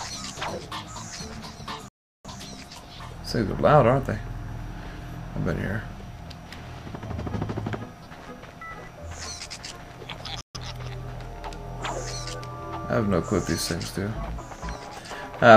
Things are loud, aren't they? I've been here. I have no clue what these things do. Uh, I'm